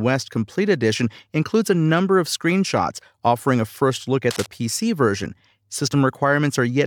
West Complete Edition includes a number of screenshots offering a first look at the PC version. System requirements are yet